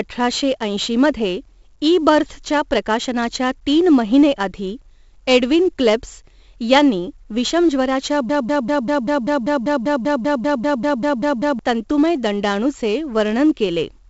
अठराशे ऐंशी मध्ये, ईबर्थच्या प्रकाशनाच्या तीन महिने आधी, एडवीन क्लेब्स यांनी विषमज्वराच्या तंतुमय दंडाणुचे वर्णन केले.